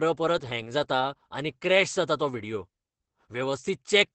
परपरत हँग जाता आनी क्रॅश जाता तो व्हिडियो. वेवस्थीत चॅक